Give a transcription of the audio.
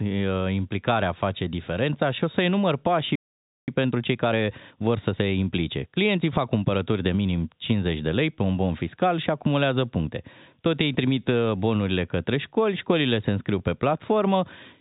implicarea face diferența și o să enumăr pașii pentru cei care vor să se implice. Clienții fac cumpărături de minim 50 de lei pe un bon fiscal și acumulează puncte. Tot ei trimit uh, bonurile către școli, școlile se înscriu pe platformă